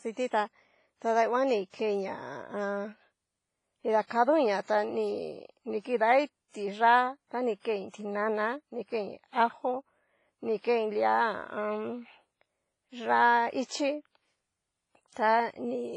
aciti tá, tada nguan ni keiña ha a an. nidakadoiña ta niii, nikidai tiyá, ta ni kein ti nana, ni kein ajo, ni kein lia ha a an. ya'a ichí, ta ni